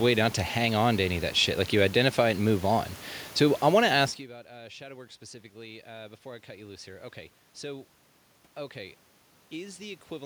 way not to hang on to any of that shit. Like you identify it and move on. So I want to ask you about uh, shadow work specifically uh, before I cut you loose here. Okay, so okay, is the equivalent